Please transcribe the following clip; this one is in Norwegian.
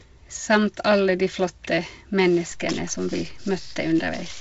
Samt alle de flotte menneskene som vi møtte underveis.